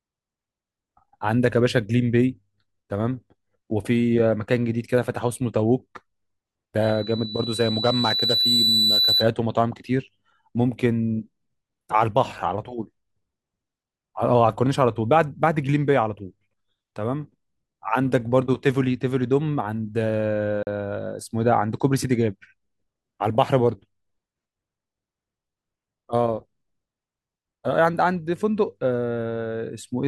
عندك يا باشا جليم باي تمام وفي آه، مكان جديد كده فتحوه اسمه تاووك ده جامد برضو زي مجمع كده فيه م- كافيهات ومطاعم كتير ممكن على البحر على طول اه على الكورنيش على طول بعد بعد جليم باي على طول تمام عندك برضو تيفولي تيفولي دوم عند آه، اسمه إيه ده عند كوبري سيدي جابر على البحر برضو اه آه، عند عند فندق آه اسمه ايه